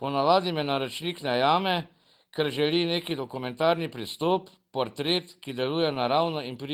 Ponavadi me naročnik najame, ker želi neki dokumentarni pristop, portret, ki deluje naravno in